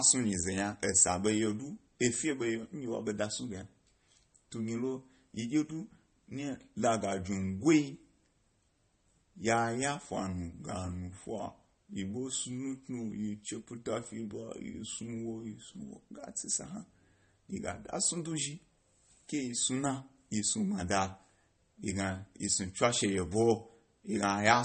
snu nyize yna esa, efe bo yo ndge wa ḃe dasnu ge yna. Tugnilo do, la ga jungo, ya yafa nu ga nufa yi bo snu tnu tnu yi chi peta fi ba yi snu wo yi snu wo ga tsi sa hna yi ga da snu do zhi keyi snu na yi snu gbmada ye snu tswashe yebo, ga gna ye